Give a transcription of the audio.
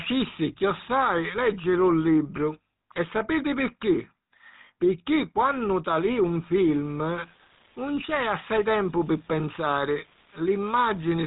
piacissi chiossai lèggiri un libru. E sapiti pirchì? Pirchì quannu talìu un film 'un c'è assai tempu pi pensari: l'imàgini